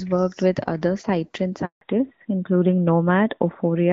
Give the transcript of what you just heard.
worked with other psytrance artists, including Nomad, Oforia,